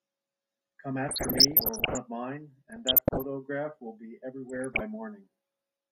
Come after me or one of mine, and that photograph will be everywhere by morning.